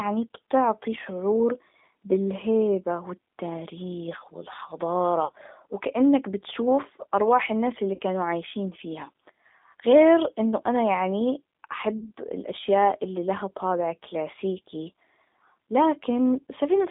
يعني بتعطي شعور بالهيبة, والتاريخ, والحضارة, وكأنك بتشوف أرواااح الناس اللي كنوا عايشين فيها, غيرإنه أنا يعني أحب الأشياء اللي لها طابع كلاسيكي, لكن سفينة